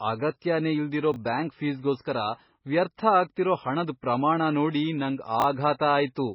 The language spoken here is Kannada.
ಅಗತ್ಯನೇ ಇಲ್ದಿರೋ ಬ್ಯಾಂಕ್ ಫೀಸ್ಗೋಸ್ಕರ ವ್ಯರ್ಥ ಆಗ್ತಿರೋ ಹಣದ್ ಪ್ರಮಾಣ ನೋಡಿ ನಂಗ್ ಆಘಾತ ಆಯ್ತು.